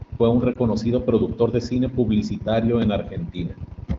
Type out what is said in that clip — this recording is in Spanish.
fue un reconocido productor de cine publicitario en Argentina.